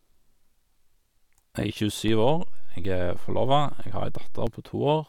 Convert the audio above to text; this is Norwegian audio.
Jeg er tjuesyv år, jeg er forlova, jeg har ei datter på to år.